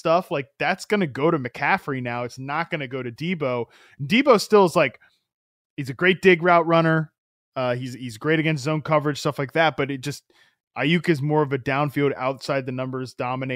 stuff, like that's going to go to McCaffrey now. It's not going to go to Deebo. Deebo still is like, he's a great dig route runner. Uh, he's he's great against zone coverage, stuff like that. But it just Aiyuk is more of a downfield outside the numbers dominator.